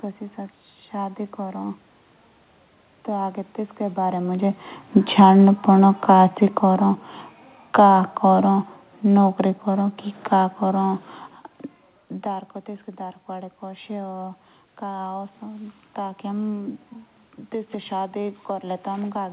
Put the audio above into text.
शादी बी क्रले। टी आगे हमुक तेस्का नंगे मुज। सारा पता चाय आगे। का से करो का तैस्के नोकरे ए एसबी